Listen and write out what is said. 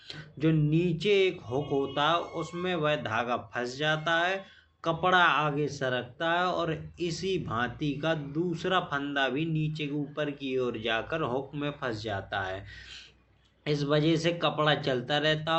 जो नीचे एक हुक हॉट है उसमें वह धागा फंस जाता है और कपड़ा आगे बढ़ता है। इसी भाटी का दूसरा फंडा नीचे ऊपर की और जाकर हुक में फंस जाता है। क्या वजह से कपड़ा चलता रहता